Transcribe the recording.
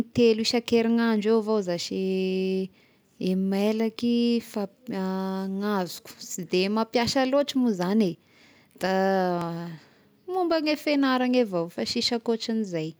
in-telo isan-kerinandro eo avao zashy i mailaky famp- azoko, sy de mampiasa loatra moa zagny eh, da mombagn'ny fiagnarana avao avao fa sisy akoatran'izay.